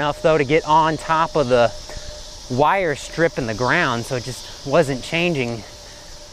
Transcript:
enough though to get on top of the wire strip in the ground, so it just wasn't changing